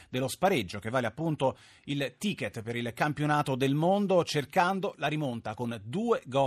dello spareggio, che vale appunto il ticket per il campionato del mondo, cercando la rimonta con due gol